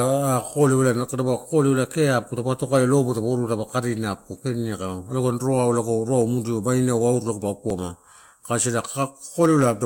ba, kokoleu ah kokoleu ah kee apuku taupe atokaia lobo taupe iruina lago roau mudiuai bainau aru lago pa okuama kasi, ka, kokoleu la